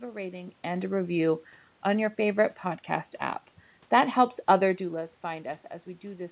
a rating and a review on your favorite podcast app. That helps other doulas find us as we do this